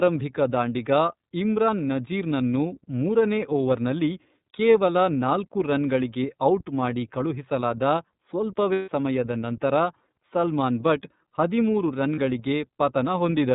ಆರಂಭಿಕ ದಾಂಡಿಗ, ಇಮ್ರಾನ್ ನಜೀರ್ನನ್ನು ಮೂರನೇ ಓವರ್ನಲ್ಲಿ ಕೇವಲ ನಾಲ್ಕು ರನ್ಗಳಿಗೆ ಔಟ್ ಮಾಡಿ ಕಳುಹಿಸಲಾದ ಸ್ವಲ್ಪವೇ ಸಮಯದ ನಂತರ ಸಲ್ಮಾನ್ ಬಟ್ ಹದಿಮೂರು ರನ್ಗಳಿಗೆ ಪತನ ಹೊಂದಿದರು.